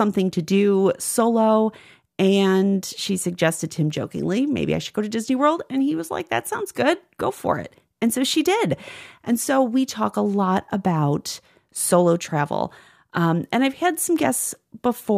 something to do solo. And she suggested to him jokingly, maybe I should go to Disney World. And he was like, that sounds good. Go for it. And so she did. And so we talk a lot about solo travel. Um, and I've had some guests